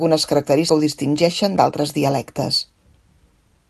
algunes característiques distingeixen d'altres dialectes.